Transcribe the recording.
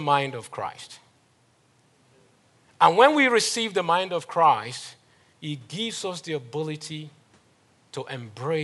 mind of Christ. And when we receive the mind of Christ, He gives us the ability to embrace